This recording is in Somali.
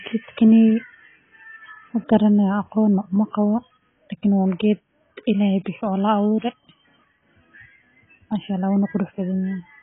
qedkaney mqaranayo aqoonbo umaqabo, wa un qed illahey bihiyee oo laawure manshaalax wuna qurux badan yaxaay.